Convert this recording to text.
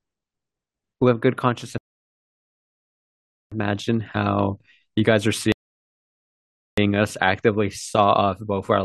with good conscience imagine how you guys are seeing us actively saw off both our